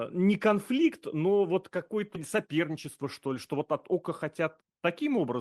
конфликт, но вот какой-то соперничества, что ли, что вот от ока хотят таким образом,